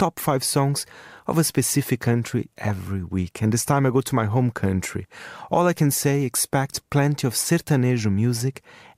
top five songs of a specific country every week. And this time I go to my home country. All I can say, expect plenty of sertanejo music